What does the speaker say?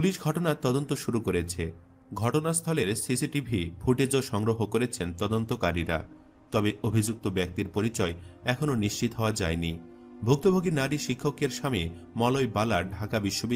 police ঘটনার তদন্ত শুরু করেছে ঘটনাস্থলের সিসিটিভি ফুটেজও সংগ্রহ করেছেন তদন্তকারীরা তবে অভিযুক্ত ব্যক্তির পরিচয় এখনও নিশ্চিত হওয়া যায়নি ভুক্তভোগী নারী শিক্ষকের স্বামী মলয় বালা ঢাকা